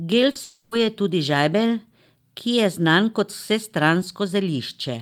Gel vsebuje tudi žajbelj, ki je znan kot vsestransko zelišče.